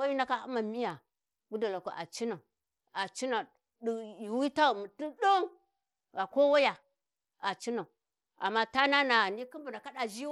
hyi ndaka u'man miya Goodluck ai cinau ai cinau ai yuwi ta ghum ti ɗin gha Kowaya, ai cinau amma ta na na ghani khin bu ndaka ɗa ʒhi